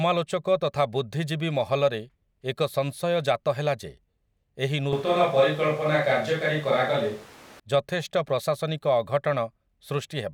ସମାଲୋଚକ ତଥା ବୁଦ୍ଧିଜୀବି ମହଲରେ ଏକ ସଂଶୟ ଜାତ ହେଲା ଯେ ଏହି ନୂତନ ପରିକଳ୍ପନା କାର୍ଯ୍ୟକାରୀ କରାଗଲେ ଯଥେଷ୍ଟ ପ୍ରଶାସନିକ ଅଘଟଣ ସୃଷ୍ଟି ହେବ